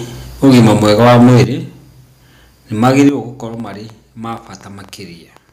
ũgima mwega wa mwĩrĩ nĩ magĩrĩirũo gũkorũo marĩ ma bata makĩria.